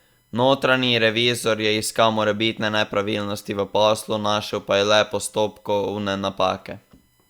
Notranji revizor je iskal morebitne nepravilnosti v poslu, našel pa je le postopkovne napake.